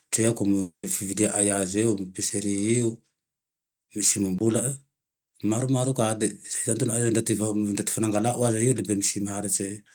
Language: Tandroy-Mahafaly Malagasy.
treako ame fiviliaay aze e, episery io misy enim-bolane, maromaro ka de zay zane nahaizan-daty vao, ndaty fa nangalanao aze e le mbô misy maharitse